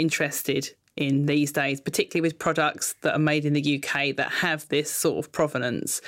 interested in these days, particularly with products that are made in the UK that have this sort of provenance.